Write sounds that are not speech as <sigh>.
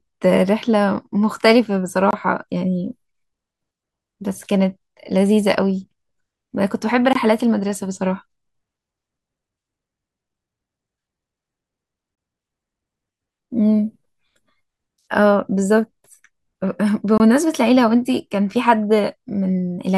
رحلة مختلفة بصراحة يعني بس كانت لذيذة قوي أنا كنت بحب رحلات المدرسة بصراحة امم اه بالظبط <laughs> بمناسبة العيلة هو انتي كان في حد من